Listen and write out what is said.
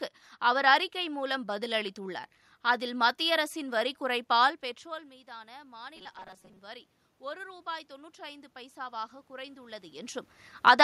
அவர் அறிக்கை மூலம் பதிலளித்துள்ளார் அதில் மத்திய அரசின் வரி குறைப்பால் பெட்ரோல் மீதான மாநில அரசின் வரி ஒரு ரூபாய் தொன்னூற்றி ஐந்து பைசாவாக குறைந்துள்ளது என்றும்